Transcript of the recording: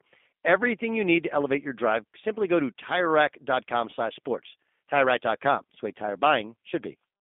Everything you need to elevate your drive, simply go to TireRack.com slash sports. TireRack.com. It's the way tire buying should be.